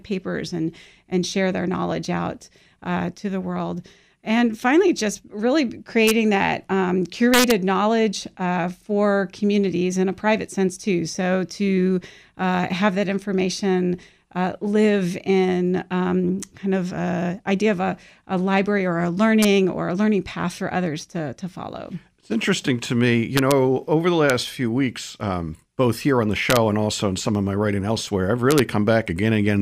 papers and, and share their knowledge out uh, to the world. And finally, just really creating that um, curated knowledge uh, for communities in a private sense, too. So, to uh, have that information uh, live in um, kind of a idea of a, a library or a learning or a learning path for others to, to follow. It's interesting to me, you know, over the last few weeks, um, both here on the show and also in some of my writing elsewhere, I've really come back again and again